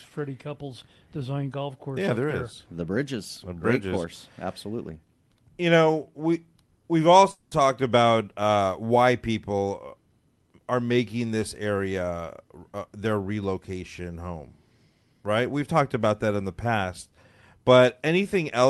Freddie Couples design golf course. Yeah, there, there is the bridges, the bridges. great course, absolutely. You know we. We've also talked about uh, why people are making this area uh, their relocation home, right? We've talked about that in the past. But anything else